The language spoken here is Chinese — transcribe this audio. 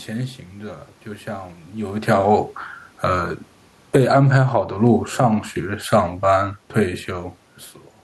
前行着，就像有一条呃被安排好的路，上学、上班、退休、死亡。